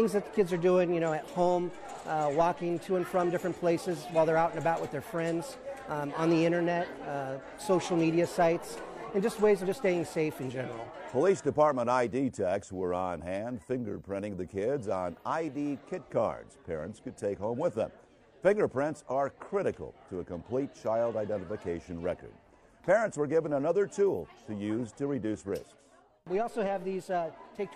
that the kids are doing, you know, at home, uh, walking to and from different places while they're out and about with their friends, um, on the internet, uh, social media sites and just ways staying safe in general. Police department ID techs were on hand fingerprinting the kids on ID kit cards parents could take home with them. Fingerprints are critical to a complete child identification record. Parents were given another tool to use to reduce risks. We also have these uh, Take